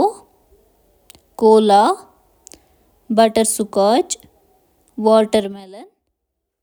strawberry تہٕ